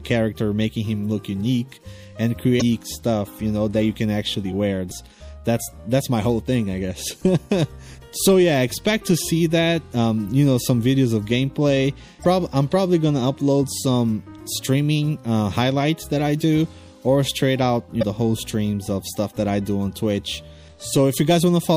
character, making him look unique and creating unique stuff, you know, that you can actually wear. That's, that's, that's my whole thing, I guess. so yeah, expect to see that, um, you know, some videos of gameplay prob I'm probably gonna upload some streaming uh, highlights that I do or straight out, you the whole streams of stuff that I do on Twitch. So if you guys want to follow